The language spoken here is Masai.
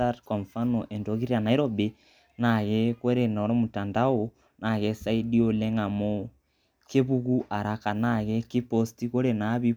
asaarr kwa mfano entoki te nairobi naaku eeh ore noo mutandao naa aisaidi oleng amu kepukuu araka. Naa keipostii ore naa pee